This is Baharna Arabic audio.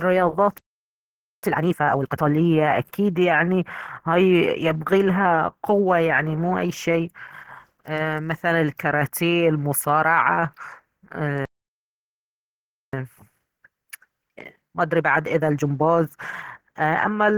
الرياضات العنيفة او القتالية اكيد يعني هاي يبغيلها قوة يعني مو اي شيل ايه مثلا الكاراتيه المصارعة ايه... ماادري بعد إذا الجمباز اما